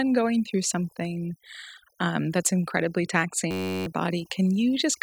been going through something um, that's incredibly taxing your body. Can you just